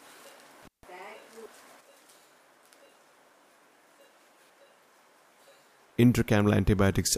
Intracameral antibiotics